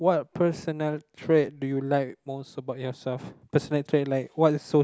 what personal trait do you like most about yourself personal trait like what is so